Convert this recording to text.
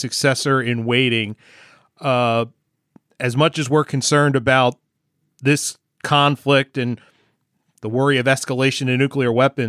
successor in waiting. Uh, as much as we're concerned about this conflict and the worry of escalation in nuclear weapons,